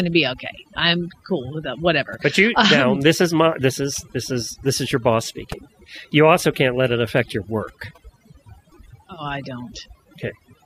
to be okay. I'm cool with that, whatever. But you um, now this is my this is this is this is your boss speaking. You also can't let it affect your work. Oh, I don't. Okay.